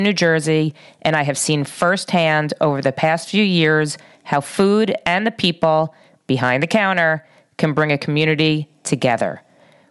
New Jersey, and I have seen firsthand over the past few years how food and the people behind the counter can bring a community together.